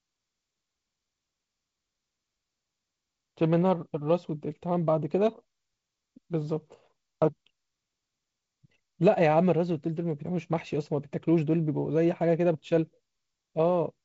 تشيل منها الراس والديل تمام بعد كده بالظبط لا يا عم الراس والتل دول ما بيتعملوش محشي اصلا ما بيتاكلوش دول بيبقوا زي حاجه كده بتشال اه